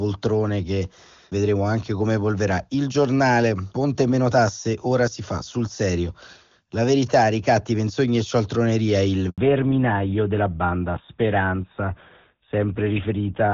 poltrone che Vedremo anche come evolverà. Il giornale Ponte meno tasse ora si fa sul serio. La verità, ricatti, menzogni e cialtroneria, il verminaio della banda Speranza, sempre riferita